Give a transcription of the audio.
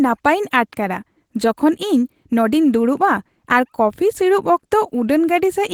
ᱱᱟᱯᱟᱭᱤᱧ ᱟᱴᱠᱟᱨᱼᱟ ᱡᱚᱠᱷᱚᱱ ᱤᱧ ᱱᱚᱸᱰᱮᱧ ᱫᱩᱲᱩᱵᱼᱟ ᱟᱨ ᱠᱚᱯᱷᱤ ᱥᱤᱲᱩᱵ ᱚᱠᱛᱚ ᱩᱰᱟᱹᱱ ᱜᱟᱹᱰᱤ ᱥᱮᱡᱽᱤᱧ